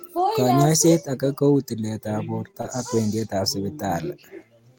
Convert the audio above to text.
Kanyoiset ake kou tiletab borto ak wendietab sipitali